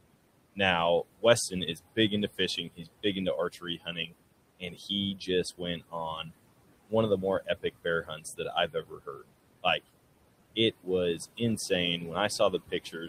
Now, Weston is big into fishing, he's big into archery hunting, and he just went on one of the more epic bear hunts that I've ever heard. Like, it was insane when I saw the pictures, when